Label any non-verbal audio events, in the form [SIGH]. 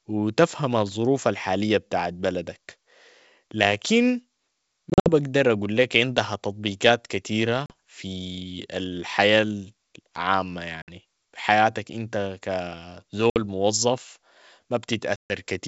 وتفهم الظروف الحالية بتاعت بلدك، لكن ما بقدر أقول ليك عندها تطبيقات كتيرة في الحياة العامة يعني حياتك أنت ك- [HESITATION] زول موظف ما بتتأثر كتير